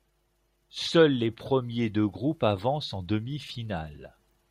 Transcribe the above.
Seuls les premiers de groupe avancent en demi-finales.